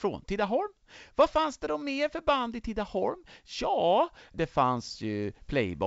från Tidaholm. Vad fanns det då mer för band i Tidaholm? Ja, det fanns ju Playboys,